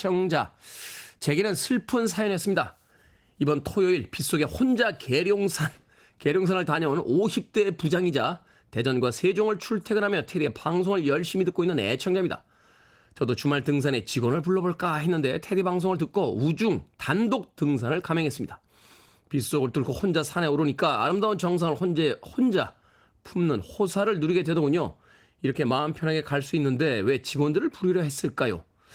애청자. 제게는 슬픈 사연이었습니다. 이번 토요일 빗속에 혼자 계룡산, 계룡산을 다녀온 50대 부장이자 대전과 세종을 출퇴근하며 테디의 방송을 열심히 듣고 있는 애청자입니다. 저도 주말 등산에 직원을 불러볼까 했는데 테디 방송을 듣고 우중 단독 등산을 감행했습니다. 빗속을 뚫고 혼자 산에 오르니까 아름다운 정상을 혼자, 혼자 품는 호사를 누리게 되더군요. 이렇게 마음 편하게 갈 수 있는데 왜 직원들을 부르려 했을까요?